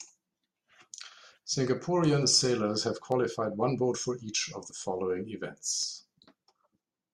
Singaporean sailors have qualified one boat for each of the following events.